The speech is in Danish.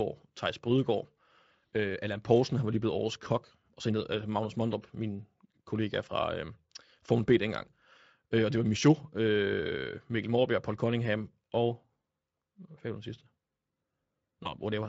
Thijs Brydegård, øh, Allan Poulsen, han var lige blevet årets kok, og så en, øh, Magnus Mondrup, min kollega fra øh, Formel B dengang. Øh, og det var Michaud, øh, Mikkel Morbjerg, Paul Cunningham og... Hvad fanden sidste? Nå, hvor det var